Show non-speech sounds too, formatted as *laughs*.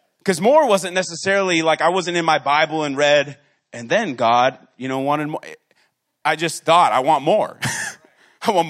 Because more wasn't necessarily like I wasn't in my Bible and read, and then God, you know, wanted more. Eh, I just thought, I want more. *laughs* I want